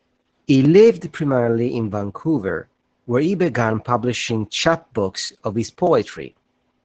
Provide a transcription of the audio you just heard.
He lived primarily in Vancouver, where he began publishing 'chapbooks' of his poetry.